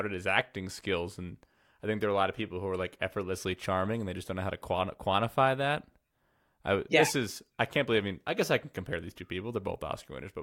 his acting skills and I think there are a lot of people who are like effortlessly charming and they just don't know how to quantify that. I, yeah. This is I can't believe. I mean, I guess I can compare these two people. They're both Oscar winners, but